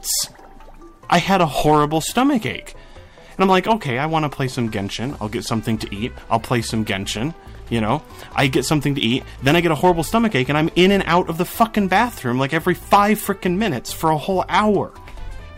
I had a horrible stomach ache. And I'm like, okay, I want to play some Genshin. I'll get something to eat. I'll play some Genshin. You know, I get something to eat, then I get a horrible stomach ache, and I'm in and out of the fucking bathroom like every five freaking minutes for a whole hour.